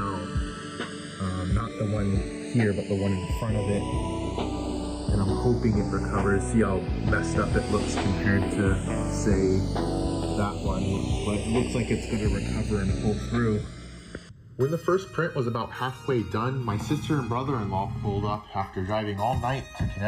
um, not the one here, but the one in front of it. And I'm hoping it recovers. See how messed up it looks compared to, say, that one. But it looks like it's going to recover and pull through. When the first print was about halfway done, my sister and brother in law pulled up after driving all night to